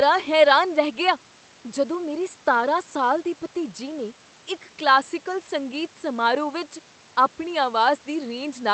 ਤਰ੍ਹਾਂ ਹੈਰਾਨ ਰਹਿ ਗਿਆ ਜਦੋਂ ਮੇਰੀ ਸਤਾਰਾਂ ਸਾਲ ਦੀ ਭਤੀਜੀ ਨੇ ਇੱਕ ਕਲਾਸੀਕਲ ਸੰਗੀਤ ਸਮਾਰੋਹ ਵਿੱਚ ਆਪਣੀ ਆਵਾਜ਼ ਦੀ ਰੇਂਜ